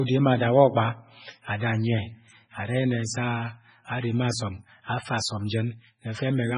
odo emo ada we ọgba ada anyi ẹ arẹ sẹ arre ma asom afẹ asọm jẹn. Nọ afẹ amẹ gangẹ